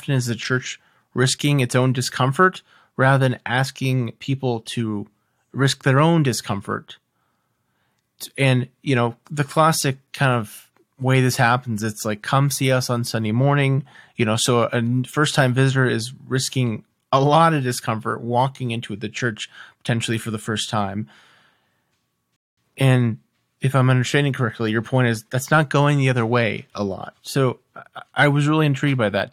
is the church risking its own discomfort rather than asking people to risk their own discomfort? And, you know, the classic kind of way this happens, it's like, come see us on Sunday morning, you know, so a first time visitor is risking a lot of discomfort walking into the church potentially for the first time and if I'm understanding correctly, your point is that's not going the other way a lot. So I was really intrigued by that.